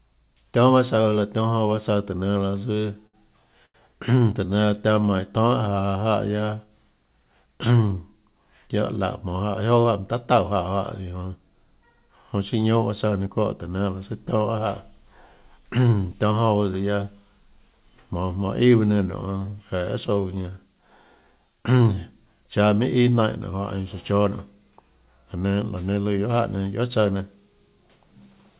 tionhâ paâ tsaøã laã tionhâ jonã pahâ tsaøã tùhå nénâ guiaâ søã tùhå nénâ la tiaâ mánå iã tonhâ jaå jaå jáhã guiaâ guiaâ laùhå jmonå jáhã iã jouà juáhã manã táhà tauè jáhã iã jonã chiâ ñounhâ bahâ tsaøã nénâ çóhã tùhå nénâ sùà tionhâ bahâ jáhã tionhâ jonã bahâ guiaâjmonå jmonå ià bahâ nénâ nionê jeê guiohà tsouã ñanã cháâ minhà ià naínã nionê juáhã einã tsouã chóâ baâ nonê láå nenå laã nenã lù guiohà jáhã nénâ guiohà tsaøã nénâ.